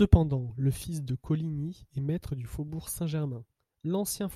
Cependant le fils de Coligny est maître du faubourg Saint-Germain, l'ancien